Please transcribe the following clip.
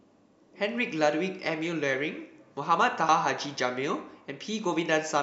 Heinrich Ludwig Emil Luering Mohamed Taha Haji Jamil and P Govindasamy